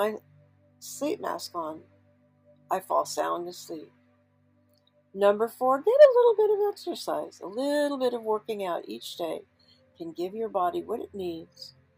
my sleep mask on, I fall sound asleep. Number four, get a little bit of exercise. A little bit of working out each day can give your body what it needs